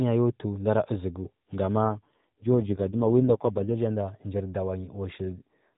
yo tuɚ ndara ɚȝɚ guɚ amma jo jigadima wi nda kwaba dȝa ja nda njir dawa o shil